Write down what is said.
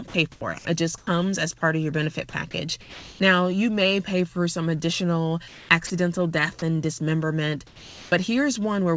pay for. It, just comes as part of your benefit package. Now, you may pay for some additional accidental death and dismemberment, but here's one where